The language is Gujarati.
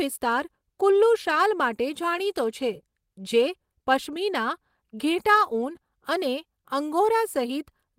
વિસ્તાર કુલ્લુ શાલ માટે જાણીતો છે, જે પશ્મિના, ઘેટાં ઊન અને અંગોરા સહિત